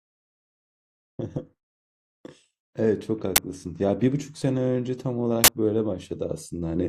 evet çok haklısın. Ya bir buçuk sene önce tam olarak böyle başladı aslında. Hani